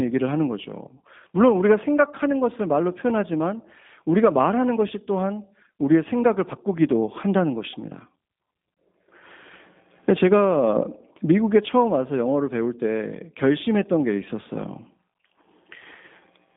얘기를 하는 거죠. 물론 우리가 생각하는 것을 말로 표현하지만 우리가 말하는 것이 또한 우리의 생각을 바꾸기도 한다는 것입니다. 제가 미국에 처음 와서 영어를 배울 때 결심했던 게 있었어요.